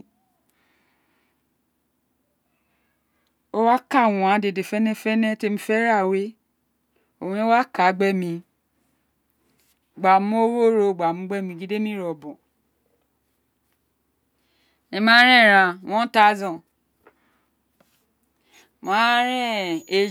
o wa káà urun ghaan dede owain re wa ka swaka gbemt gby ma ogho rogbe mi obon on emí